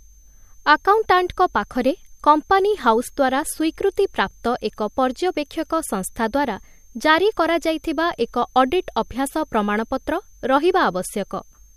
ଆକାଉଣ୍ଟାଣ୍ଟଙ୍କ ପାଖରେ company house ଦ୍ୱାରା ସ୍ୱୀକୃତିପ୍ରାପ୍ତ ଏକ ପର୍ଯ୍ୟବେକ୍ଷକ ସଂସ୍ଥା ଦ୍ୱାରା ଜାରି କରାଯାଇଥିବା ଏକ ଅଡିଟ୍-ଅଭ୍ୟାସ ପ୍ରମାଣପତ୍ର ରହିବା ଆବଶ୍ୟକ ।